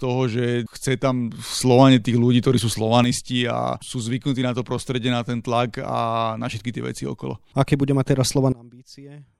toho, že chce tam slovanie tých ľudí, ktorí sú slovanisti a sú zvyknutí na to prostredie, na ten tlak a na všetky tie veci okolo. Aké bude mať teraz Slovan ambície?